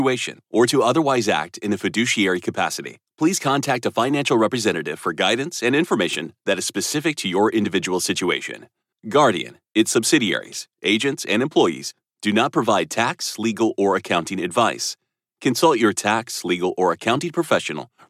situation, or to otherwise act in a fiduciary capacity. Please contact a financial representative for guidance and information that is specific to your individual situation. Guardian, its subsidiaries, agents, and employees do not provide tax, legal, or accounting advice. Consult your tax, legal, or accounting professional